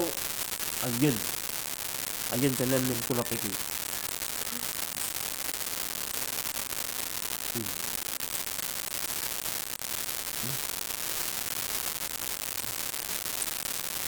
ru a ien, a ien te nen ni bukun a peki.